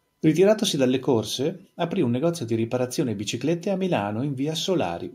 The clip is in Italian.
Ritiratosi dalle corse aprì un negozio di riparazione biciclette a Milano in via Solari.